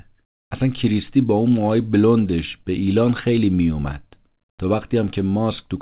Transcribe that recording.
اصلا کریستی با اون موهای بلندش به ایلان خیلی میومد تا وقتی هم که ماسک تو